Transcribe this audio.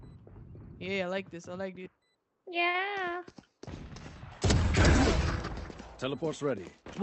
Yeah, I like this. I like it. Yeah. Teleport's ready.